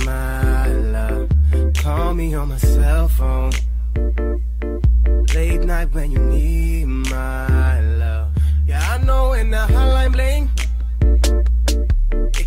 my love Call me on my cell phone Late night when you need my love Yeah, I know when the hotline bling It